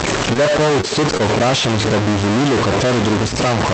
Le pol odstotka vprašanih pa bi volilo katero drugo stranko.